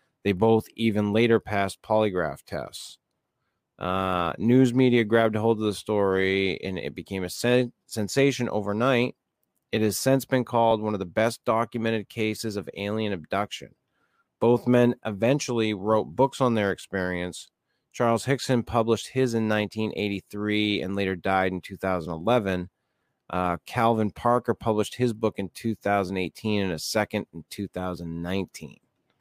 they both even later passed polygraph tests. Uh, news media grabbed a hold of the story and it became a sen- sensation overnight. It has since been called one of the best documented cases of alien abduction. Both men eventually wrote books on their experience. Charles Hickson published his in 1983 and later died in 2011. Uh, Calvin Parker published his book in 2018 and a second in 2019.